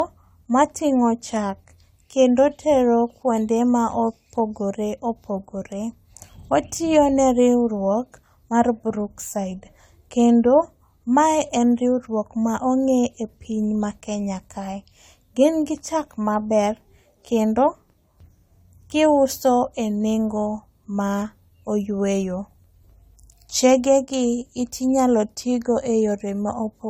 mating'o chak kendo otero kuonde ma opogore opogore. Otiyo ne riwruok mar Brookside. Kendo mae en riwruok ma ong'e e piny ma Kenya kae. Gin gi chak maber kendo giuso e nengo ma oyweyo. Chege gi inyalo ti go e yore ma